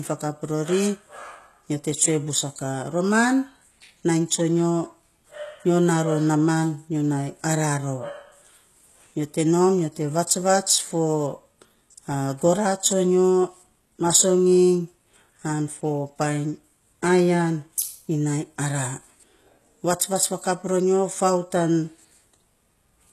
fakap rori, nyo te tsue bus a ka, roman, nainy tsonyo, nyo naa rou naaman, nyo nyo nai aaraa rou, nyo te nom nyo te vatsvats go raa tsonyo. Masonging, an fo painy ayan iny nai araa, vatsvats fakap ronyo fau tan